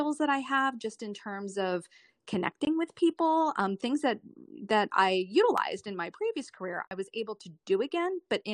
that I have just in terms of connecting with people um, things that that i utilized in my previous career i was able to do again but in